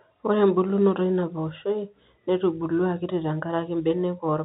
Ore embulunoto eina pooshoi netubulua akiti tenkaraki mbenek oo